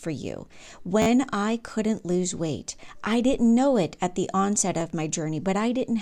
for you. When I couldn't lose weight, I didn't know it at the onset of my journey, but I didn't